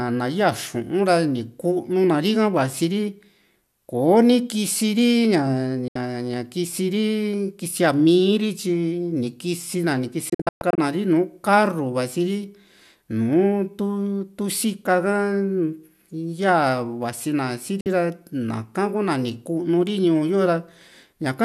ya xu´un ra ni kunu na ro´ka vasiri kò´o ni kisi ri ña ña kisi ri kisia mii´ri tyi ni kisina ni kisi natakana ri nùù karru vasi ri nùù tu tu sika ha yaa vasi na si´ri ra naka kuu na ni kunu ri ñuu yo´ra ñaka